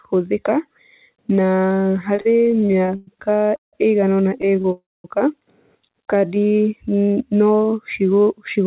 na harĩ mĩaka ĩigana ũna ĩgũka, kandi nocigũthiĩ